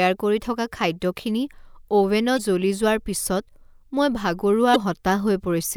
তৈয়াৰ কৰি থকা খাদ্যখিনি অ'ভেনত জ্বলি যোৱাৰ পিছত মই ভাগৰুৱা আৰু হতাশ হৈ পৰিছিলোঁ।